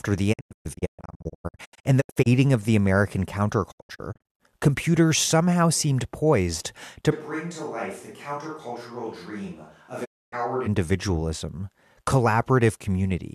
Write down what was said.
the end of the Vietnam War and the fading of the American counterculture, computers somehow seemed poised to bring to life the countercultural dream of empowered individualism, collaborative community,